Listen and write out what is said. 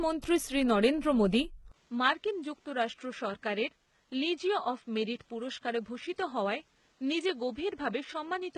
শ্রী নরেন্দ্র মোদী মার্কিন যুক্তরাষ্ট্র সরকারের 'লিজিয়ঁ অফ মেরিট' পুরস্কারে ভূষিত হওয়ায় নিজে গভীরভাবে সম্মানিত